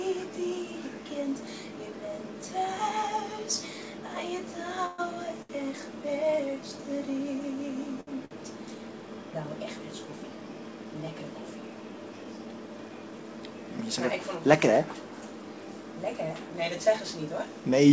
die je kent. Je bent thuis aan je touwen echt best erin. Nou, echt best koffie. Lekker koffie. Nou, lekker hè? Lekker hè? Nee, dat zeggen ze niet hoor. Nee,